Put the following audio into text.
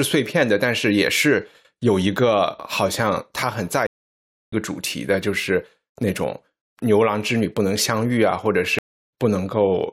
碎片的，但是也是有一个好像他很在个主题的，就是那种牛郎织女不能相遇啊，或者是不能够